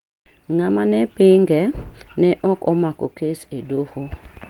Ng''ama ne pinge ne ok omako kes e doho.